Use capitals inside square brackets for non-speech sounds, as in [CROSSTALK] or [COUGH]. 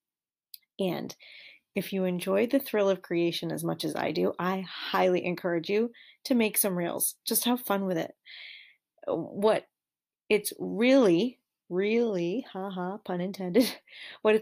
And if you enjoy the thrill of creation as much as I do, I highly encourage you to make some reels. Just have fun with it. What it's really, really, haha, pun intended, [LAUGHS] what it's